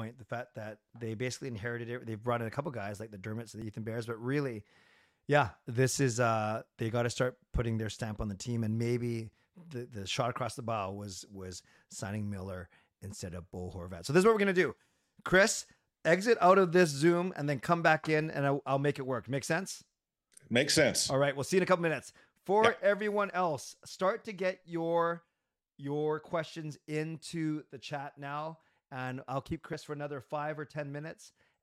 point. The fact that they basically inherited it, they've brought in a couple guys like the Dermotts and the Ethan Bears, but really, yeah, this is uh, they got to start putting their stamp on the team, and maybe the the shot across the bow was was signing Miller instead of Bo Horvat. So this is what we're gonna do, Chris. Exit out of this Zoom and then come back in, and I'll, I'll make it work. Make sense? Makes sense. All right, we'll see you in a couple minutes. For yep. everyone else, start to get your your questions into the chat now. And I'll keep Chris for another five or 10 minutes